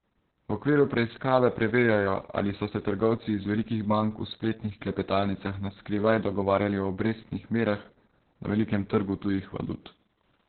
V okviru preiskave preverjajo, ali so se trgovci iz velikih bank v spletnih klepetalnicah na skrivaj dogovarjali o obrestnih merah na velikem trgu tujih valut.